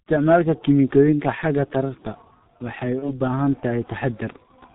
Isticmaalka kiimikooyinka xagga taranta waxay baahan tahay taxaddar.